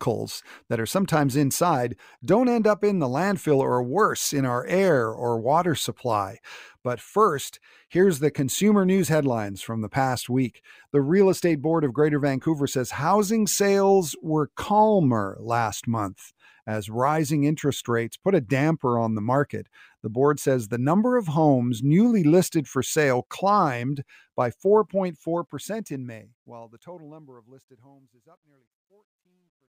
that are sometimes inside don't end up in the landfill or worse, in our air or water supply. But first, here's the consumer news headlines from the past week. The Real Estate Board of Greater Vancouver says housing sales were calmer last month as rising interest rates put a damper on the market. The board says the number of homes newly listed for sale climbed by 4.4% in May, while the total number of listed homes is up nearly 14%